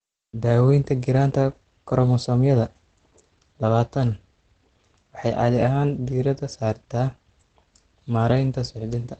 Daaweynta giraanta koromosoomyada labatan waxay caadi ahaan diiradda saartaa maareynta suuxdinta.